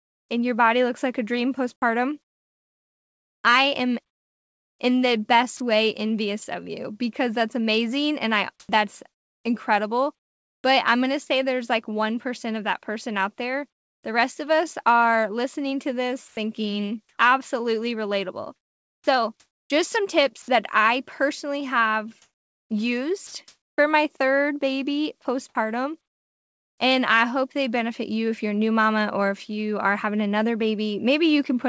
and your body looks like a dream postpartum, I am in the best way envious of you because that's amazing and I that's incredible. But I'm going to say there's like 1% of that person out there. The rest of us are listening to this thinking absolutely relatable. So, just some tips that I personally have used for my third baby postpartum. And I hope they benefit you if you're a new mama or if you are having another baby. Maybe you can put